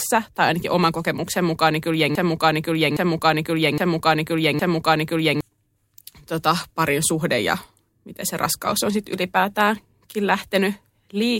tai ainakin oman kokemuksen mukaan, niin kyllä jengi tota, parin suhde ja miten se raskaus on sitten ylipäätäänkin lähtenyt